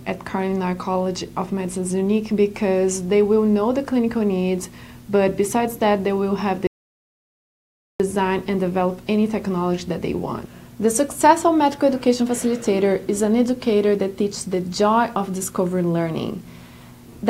at Carle Illinois College of Medicine is unique because they will know the clinical needs, but besides that, they will have the design and develop any technology that they want. The successful medical education facilitator is an educator that teaches the joy of discovering learning,